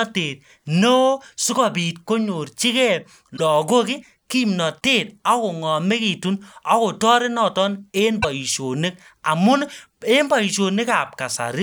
neo sikopit konyorchige lagok kimnatet agongomegitun ak kotaret noton en boisionik amun en boisionikab kasari